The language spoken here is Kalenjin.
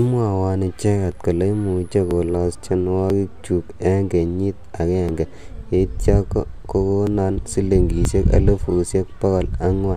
"Kimwowon icheget kole imuch kolos tienwogikchuk en kenyit agenge, yeityo ko konoon silingisiek elfusiek bogol angwan,"